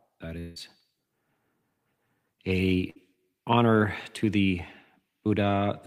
That is a honor to the Buddha, the